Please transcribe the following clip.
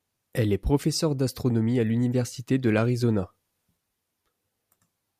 Elle est professeure d'astronomie à l'université de l'Arizona.